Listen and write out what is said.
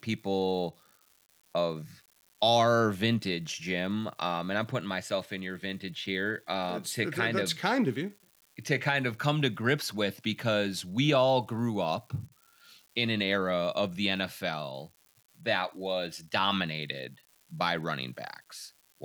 people of our vintage, Jim. Um, and I'm putting myself in your vintage here uh, that's, to kind that's of kind of you to kind of come to grips with because we all grew up in an era of the NFL that was dominated by running backs,